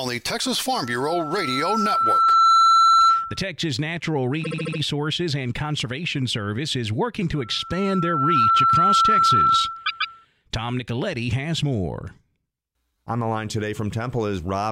on the Texas Farm Bureau Radio Network. The Texas Natural Resources and Conservation Service is working to expand their reach across Texas. Tom Nicoletti has more. On the line today from Temple is Rob